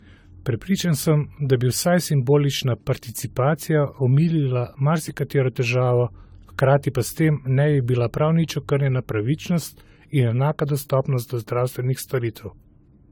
Prepričan sem, da bi vsaj simbolična participacija omilila marsikatero težavo, hkrati pa s tem ne bi bila prav nič okrnjena pravičnost in enaka dostopnost do zdravstvenih storitev.